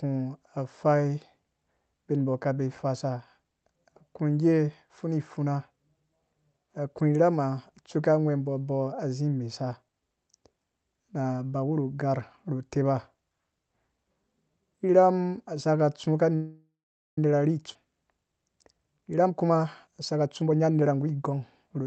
gũ fai bin bɔ ka be fasa gũ ge a pfunipfuna na gũ rhama tsuke bɔ azi mɛsa ra ba wurhu ugarh rutepa rham a saka tsii ka nera ti tsuwa rham kuma saka tsu bɔ nya nera gu gɔngru